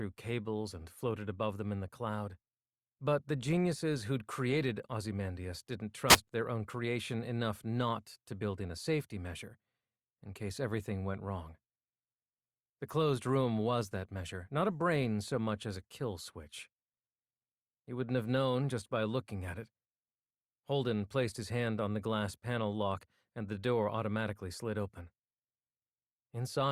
through cables and floated above them in the cloud. But the geniuses who'd created Ozymandias didn't trust their own creation enough not to build in a safety measure, in case everything went wrong. The closed room was that measure, not a brain so much as a kill switch. He wouldn't have known just by looking at it. Holden placed his hand on the glass panel lock, and the door automatically slid open. Inside